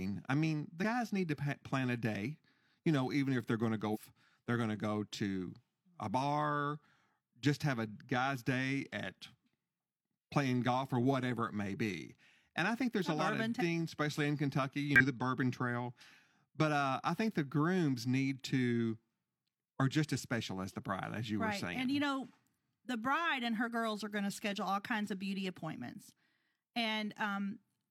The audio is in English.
I mean, the guys need to pa- plan a day. You know, even if they're going to go they're going to go to a bar, just have a guys' day at playing golf or whatever it may be. And I think there's the a lot of tasting, especially in Kentucky. You the bourbon trail. But uh, I think the grooms need to are just as special as the bride, as you right. were saying. And you know, the bride and her girls are going to schedule all kinds of beauty appointments. And um,